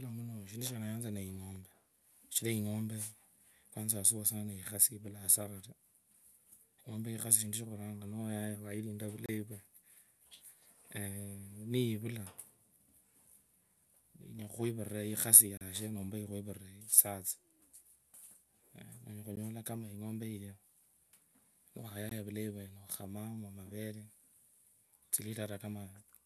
shino shindu shanayanza ne ing’ombe sichira ing’ombe aswa sana ikhasi, ifula hasara taa, ing’ombe ikhasi wayilinda vulayi vwene nyivula, ikhwivurere, ikhasi yashee, nomba ikhuvunre isatsa, onyala khunyula ing’ombe irie, ikhamaa muvene tsilitre kaa kama